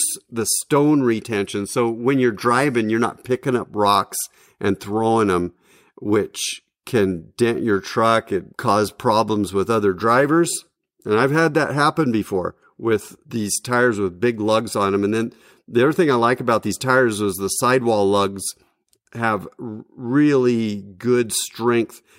the stone retention. So when you're driving, you're not picking up rocks and throwing them, which can dent your truck and cause problems with other drivers. And I've had that happen before with these tires with big lugs on them. And then the other thing I like about these tires is the sidewall lugs have really good strength